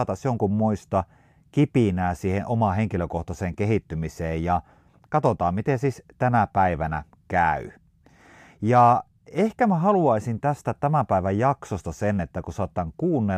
saataisiin jonkun muista kipinää siihen omaan henkilökohtaiseen kehittymiseen ja katsotaan, miten siis tänä päivänä käy. Ja ehkä mä haluaisin tästä tämän päivän jaksosta sen, että kun sä oot tämän kuunnellut,